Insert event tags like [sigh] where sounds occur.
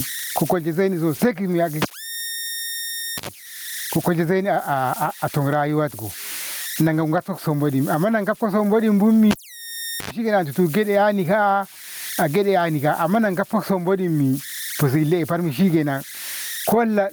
ko kolshe zaini kebiya ko kolshe zaini [hesitation] atom rayuwatko lagak gatam sumbodi dimma nagfko somboɗi amma nagafko somboɗin bummi shikenan gada 'yani ka'a a gada 'yani ka'a, amma nagafko sambodimmi to sai la'e shikenan ko